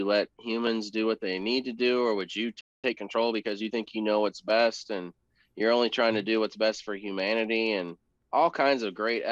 let humans do what they need to do, or would you take control because you think you know what's best and you're only trying to mm. do what's best for humanity and all kinds of great